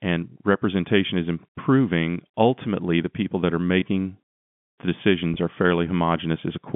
and representation is improving, ultimately the people that are making the decisions are fairly homogenous, is a